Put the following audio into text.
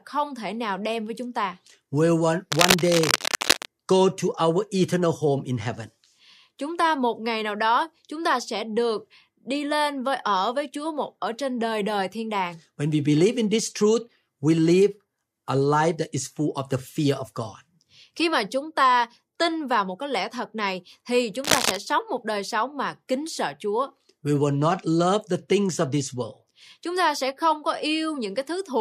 không thể nào đem với chúng ta. We'll one, one day go to our eternal home in heaven. Chúng ta một ngày nào đó chúng ta sẽ được đi lên với ở với Chúa một ở trên đời đời thiên đàng. When we believe in this truth, we live a life that is full of the fear of God. Khi mà chúng ta tin vào một cái lẽ thật này thì chúng ta sẽ sống một đời sống mà kính sợ Chúa. We will not love the things of this world. Chúng ta sẽ không có yêu những cái thứ